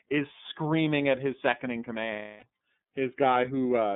is screaming at his second in command his guy who uh